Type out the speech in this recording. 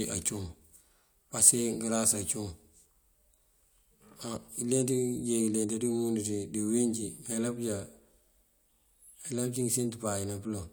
acum parësëk ngërása cum. Ngëleenţ dí umúndu ţí dí uwínjí mayëlan pëjá ayëlan cí useent páaj ná puloŋ.